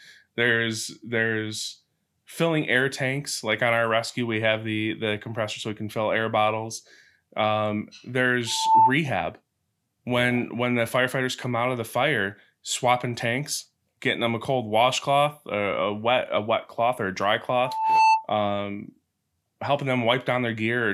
there's there's filling air tanks like on our rescue we have the the compressor so we can fill air bottles um, there's rehab. When when the firefighters come out of the fire, swapping tanks, getting them a cold washcloth, a, a wet a wet cloth or a dry cloth, yep. um, helping them wipe down their gear or